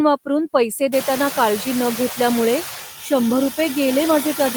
वापरून पैसे देताना काळजी न घेतल्यामुळे शंभर रुपये गेले माझे त्या